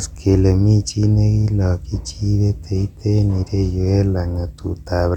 kele mi chi nekilokyi chi peteit en ireyu en langatutab